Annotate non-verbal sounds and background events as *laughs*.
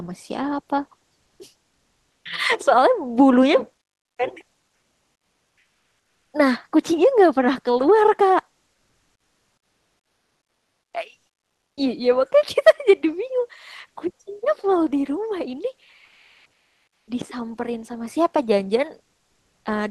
sama siapa. *laughs* Soalnya bulunya Nah, kucingnya nggak pernah keluar, Kak. Eh, Iya, iya, makanya kita *laughs* jadi bingung. Kucingnya full di rumah ini disamperin sama siapa? janjian eh,